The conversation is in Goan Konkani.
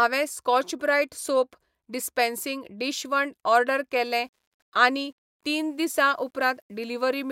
हांवें Scotch Brite soap dispensing dishwand order केले आनी तीन दिसां उपरांत डिलिव्हरी